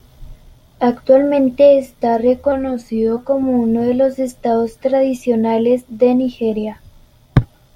Actualmente está reconocido como uno de los Estados tradicionales de Nigeria.